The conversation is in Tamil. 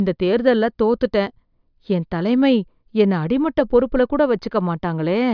இந்த தேர்தல்ல தோத்துட்டேன், என் தலைமை என்ன அடிமட்ட பொறுப்புல கூட வச்சிக்க மாட்டாங்களே.